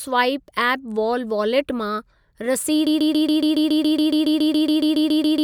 mSwipe app wall wallet मां रसीद